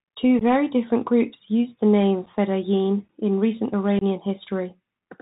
Two very different groups used the name Fedayeen in recent Iranian history.